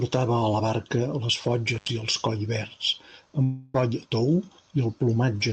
portava a la barca les fotges i els collverds, coll tou i el plomatge